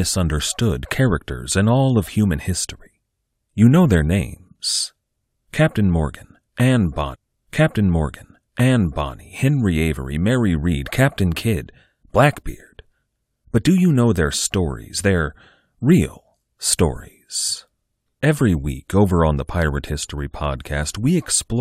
misunderstood characters in all of human history. You know their names Captain Morgan, Anne Bonny, Henry Avery, Mary Read, Captain Kidd, Blackbeard. But do you know their stories, their real stories? Every week over on the Pirate History Podcast, we explore